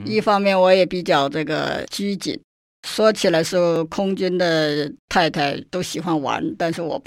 一方面我也比较这个拘谨。说起来是空军的太太都喜欢玩，但是我不